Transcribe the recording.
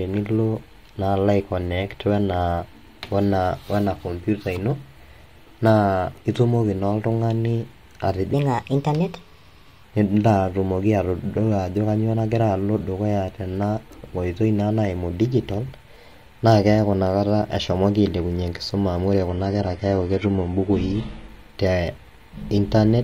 tenilo naa alo ae connect wena wena computer ino naa itumoki naa oltung'ani atijing'a internet nilo atumoki atodua ajo kanyoo nagira alo dukuya tena oitoi naa naimu digital naa keeku inakata eshomoki ailepunyie enkisuma amu ore kuna kera keeku ketum imbukui te internet